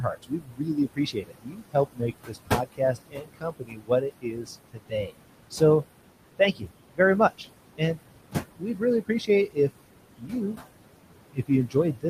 hearts. We really appreciate it. You've helped make this podcast and company what it is today. So thank you very much. And we'd really appreciate if you if you enjoyed this